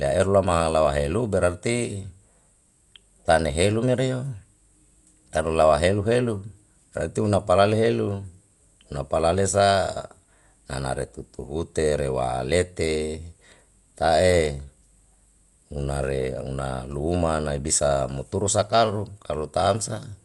li'a eru lama lawa helu berati tan helu mereo taru lawa helu helu berati unapalale helu unpalale sa nanare tutu rute lewa lete tae unare una luma nae bisa muturu sa karu karu tam sa